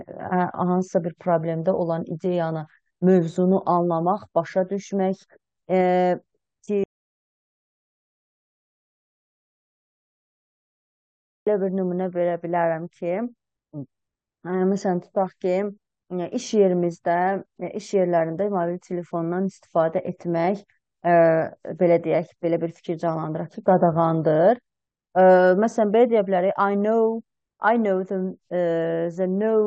hansısa bir problemdə olan ideyanı, mövzunu anlamaq, başa düşmək ki, belə bir nümunə verə bilərəm ki, məsələn, tutaq ki, iş yerimizdə, iş yerlərində mobil telefondan istifadə etmək, belə deyək, belə bir fikir canlandıraq ki, qadağandır مثلا bediyebilari I know I know the the no